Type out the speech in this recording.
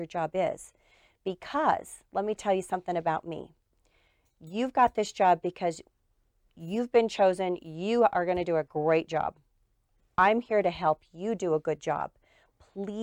your job is?" Because let me tell you something about me you've got this job because you've been chosen. You are going to do a great job. I'm here to help you do a good job. Please